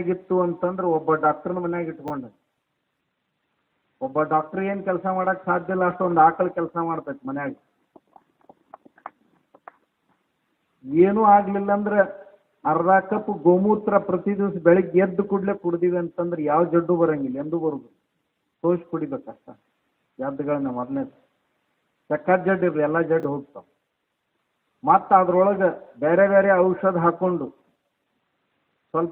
ಮನೆಯಾಗಿತ್ತು ಅಂತಂದ್ರೆ ಒಬ್ಬ ಡಾಕ್ಟರ್ನ ಮನೆಯಾಗಿ ಇಟ್ಕೊಂಡ ಒಬ್ಬ ಡಾಕ್ಟರ್ ಏನ್ ಕೆಲಸ ಮಾಡಕ್ ಸಾಧ್ಯ ಇಲ್ಲ ಅಷ್ಟೊಂದು ಆಕಳ ಕೆಲಸ ಮಾಡ್ತೈತಿ ಮನ್ಯಾಗ ಏನೂ ಆಗ್ಲಿಲ್ಲ ಅಂದ್ರೆ ಅರ್ಧ ಕಪ್ ಗೋಮೂತ್ರ ಪ್ರತಿ ದಿವಸ ಬೆಳಿಗ್ಗೆ ಎದ್ದು ಕೂಡ್ಲೆ ಕುಡ್ದಿವಿ ಅಂತಂದ್ರೆ ಯಾವ ಜಡ್ಡು ಬರಂಗಿಲ್ಲ ಎಂದೂ ಬರುದು ಸೋಸ್ ಕುಡಿಬೇಕಷ್ಟ ಜಡ್ಡುಗಳನ್ನ ಮೊದಲನೇ ಚಕ್ಕ ಜಡ್ಡು ಇರ್ಲಿ ಎಲ್ಲ ಜಡ್ಡು ಹೋಗ್ತಾವ ಮತ್ತ ಅದ್ರೊಳಗೆ ಬೇರೆ ಬೇರೆ ಔಷಧ ಹಾಕೊಂಡು ಸ್ವಲ್ಪ